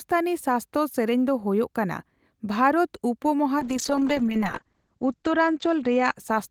ᱦᱤᱱᱫᱩᱥᱛᱷᱟᱱᱤ ᱥᱟᱥᱛᱚᱨ ᱥᱮᱨᱮᱧ ᱫᱚ ᱦᱳᱭᱳᱜ ᱠᱟᱱᱟ ᱵᱷᱟᱨᱚᱛ ᱩᱯᱚᱢᱚᱦᱟᱫᱤᱥᱚᱢ ᱨᱮ ᱢᱮᱱᱟᱜ ᱩᱛᱛᱚᱨᱟᱧᱪᱚᱞ ᱨᱮᱭᱟᱜ ᱥᱟᱥᱛᱚᱨ